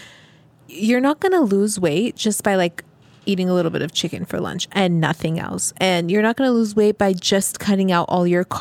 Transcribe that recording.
you're not going to lose weight just by like eating a little bit of chicken for lunch and nothing else. And you're not going to lose weight by just cutting out all your